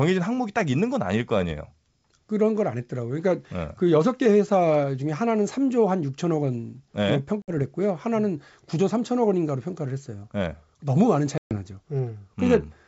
정해진 항목이 딱 있는 건 아닐 거 아니에요. 그런 걸 안 했더라고요. 그러니까 네. 그6개 회사 중에 하나는 3조 한 6천억 원 네. 평가를 했고요. 하나는 9조 3천억 원인가로 평가를 했어요. 네. 너무 많은 차이가 나죠. 음. 그러니까 음.